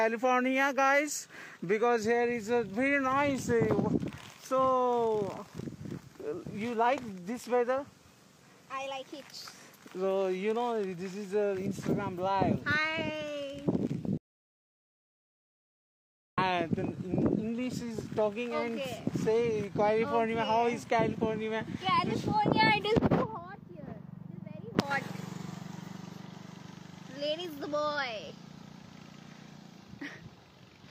California guys because hair is very nice so you like this weather? I like it. So you know this is an uh, Instagram live. Hi. I, uh, English is talking okay. and say California. Okay. How is California? California, it is too hot here. It is very hot. Ladies, the boy.